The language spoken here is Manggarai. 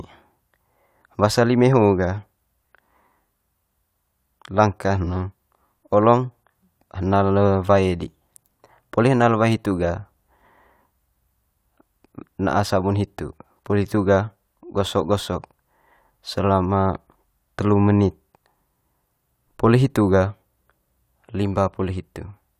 wasa lime ho'o gah langkah ne olong hena le wae di, poli hena le wae hitu ga na'a sabun hitu poli hitu ga gosok gosok selama telu menit. Poli hitu gah limba poli hitu.